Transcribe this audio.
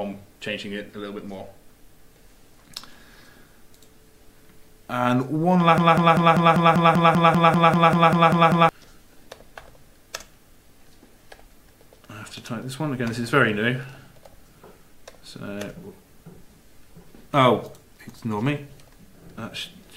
one, changing it a little bit more. And one last I have to type this one again, this is very new. So, oh, ignore me. That sh